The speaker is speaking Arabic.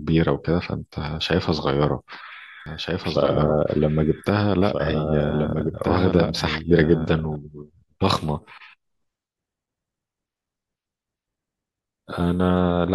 كبيرة وكده فانت شايفها صغيرة فلما جبتها لا هي واخدة مساحة كبيرة جدا وضخمة انا لا